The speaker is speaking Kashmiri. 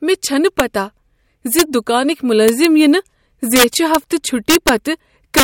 مےٚ چھنہٕ پتہ ز دکانٕکۍ ملٲزم ینہ زیچھ ہفتہٕ چھٹی پتہٕ